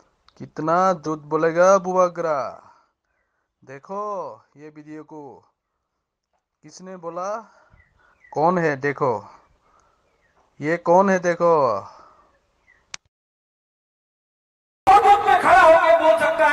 कितना जोत बोलेगा बुआगरा देखो ये वीडियो को किसने बोला कौन है देखो ये कौन है देखो खड़ा